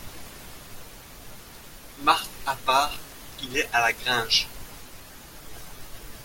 Marthe à part. — Il est à la grinche.